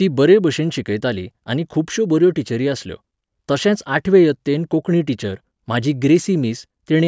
ती बरे भाशेन शिकयताली आनी खूबश्यो बऱ्यो टिचरी आसल्यो. तशेंच आठवे यत्तेन कोंकणी टिचर, म्हाजी ग्रेसी मिस, तिणे